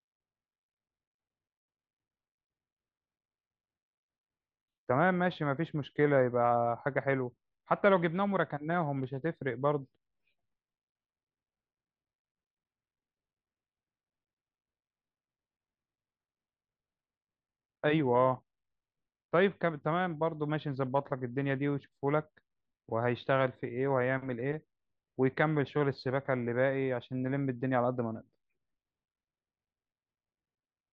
تمام ماشي ما فيش مشكله يبقى حاجه حلوه حتى لو جبناهم وركناهم مش هتفرق برضه ايوه اه طيب كم... تمام برضه ماشي نظبط لك الدنيا دي ويشوفوا لك وهيشتغل في ايه وهيعمل ايه ويكمل شغل السباكه اللي باقي عشان نلم الدنيا على قد ما نقدر